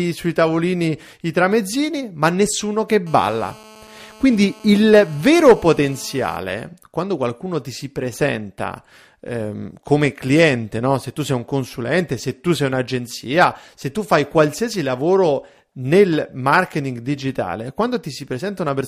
lì sui tavolini i tramezzini, ma nessuno che balla. Quindi il vero potenziale, quando qualcuno ti si presenta ehm, come cliente, no? se tu sei un consulente, se tu sei un'agenzia, se tu fai qualsiasi lavoro nel marketing digitale, quando ti si presenta una